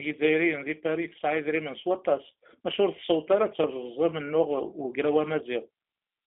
yizzayriyen di Pari tesɛa idrimen s waṭas, maca ur tessaweḍ ara ad teṛṛez amennuɣ n Ugraw Amaziɣ.